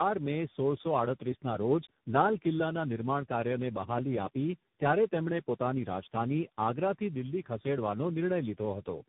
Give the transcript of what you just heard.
બાર May, સોળસો આડત્રિસના રોજ લાલ કિલ્લાના નિર્માણ કાર્યને બહાલી આપી ત્યારે તેમણે પોતાની રાજધાની આગ્રાથી દિલ્હી ખસેડવાનો નિર્ણય લીધો હતો.